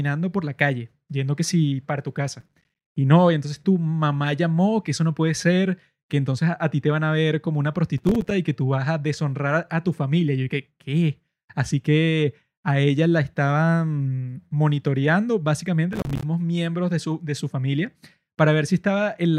caminando por la calle, yendo que sí para tu casa. Y no, y entonces tu mamá llamó, que eso no puede ser, que entonces a, ti te van a ver como una prostituta y que tú vas a deshonrar a, tu familia. Y yo dije, ¿qué? Así que a ella la estaban monitoreando básicamente los mismos miembros de su, de su familia para ver si estaba en